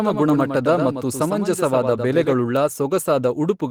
ಉತ್ತಮ ಗುಣಮಟ್ಟದ ಮತ್ತು ಸಮಂಜಸವಾದ ಬೆಲೆಗಳುಳ್ಳ ಸೊಗಸಾದ